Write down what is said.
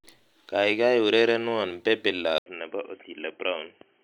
Kaikai urerenwo 'baby love' nebo Otile Brown